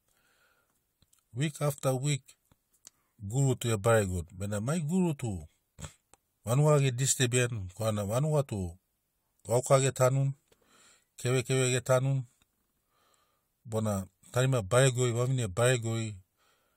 wik afta wik guru tu e baregoni benamo mai guru tu vanuga ge distebiani korana vanuga tu gauka ge tanuni kevekeve ge tanuni bona tarima baregori vavine baregori